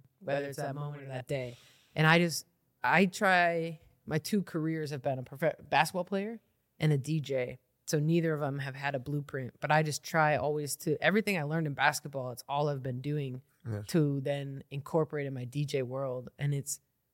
whether it's that moment or that day. And I just, I try. My two careers have been a prof- basketball player and a DJ. So neither of them have had a blueprint, but I just try always to everything I learned in basketball, it's all I've been doing yes. to then incorporate in my DJ world. And it's